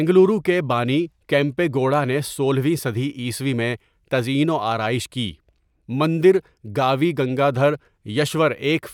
بنگلورو کے بانی کیمپے گوڈا نے سولہویں صدی عیسوی میں تزئین و آرائش کی، مندر گاوی گنگادھریشور ایک